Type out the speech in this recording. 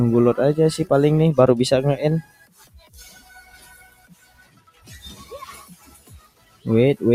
nunggu load aja sih paling nih baru bisa nge-end wait